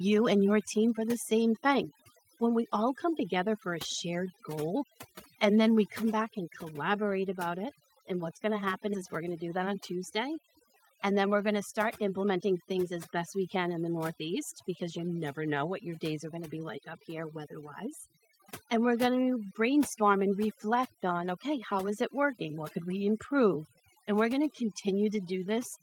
you and your team for the same thing. When we all come together for a shared goal and then we come back and collaborate about it, and what's going to happen is we're going to do that on Tuesday. And then we're going to start implementing things as best we can in the Northeast because you never know what your days are going to be like up here weather wise. And we're going to brainstorm and reflect on okay, how is it working? What could we improve? And we're going to continue to do this